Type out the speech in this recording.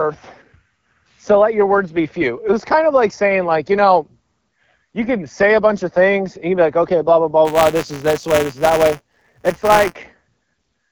earth so let your words be few. It was kind of like saying, like, you know, you can say a bunch of things and you can be like, okay, blah, blah, blah, blah, this is this way, this is that way. It's like